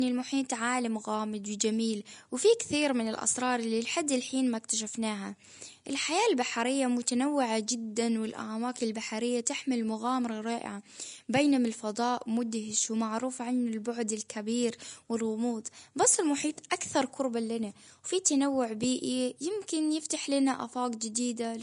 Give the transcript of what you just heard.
المحيط عالم غامض وجميل، وفيه كثير من الأسرار اللي لحد الحين ما إكتشفناها، الحياة البحرية متنوعة جدا والأعماق البحرية تحمل مغامرة رائعة، بينما الفضاء مدهش عن البعد الكبير والغموض بس المحيط أكثر قربا لنا في تنوع بيئي، يمكن يفتح لنا آفاق جديدة